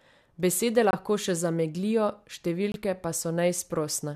Besede lahko še zameglijo, številke pa so neizprosne.